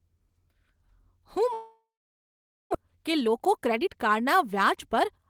હું કે લોકો ક્રેડિટ કાર્ડના વ્યાજ પર